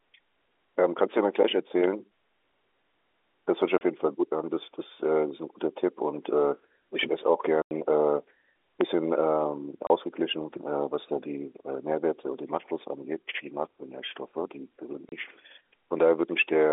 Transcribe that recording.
Ähm, kannst du ja mal gleich erzählen. Das hört sich auf jeden Fall gut an. Das, das, äh, das ist ein guter Tipp und äh, ich esse auch gern äh, bisschen ähm, ausgeglichen, äh, was da die äh, Nährwerte und die Makros angeht, die Makronährstoffe, die berühren mich. Von daher würde mich der